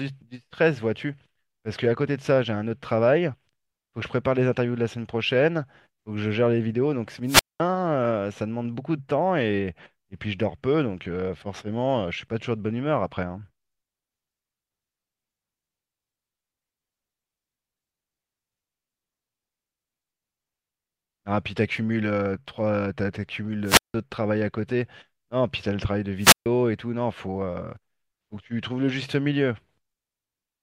du, du stress, vois-tu. Parce qu'à côté de ça, j'ai un autre travail. Faut que je prépare les interviews de la semaine prochaine. Faut que je gère les vidéos. Donc, mine rien, euh, ça demande beaucoup de temps et, et puis je dors peu. Donc, euh, forcément, euh, je suis pas toujours de bonne humeur après. hein. Ah, puis t'accumules euh, trois, t'a- t'accumules autres travails à côté. Non, puis t'as le travail de vidéo et tout. Non, faut, euh, faut que tu trouves le juste milieu.